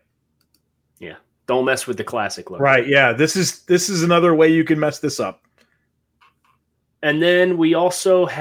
Yeah, don't mess with the classic look. Right. Yeah. This is this is another way you can mess this up. And then we also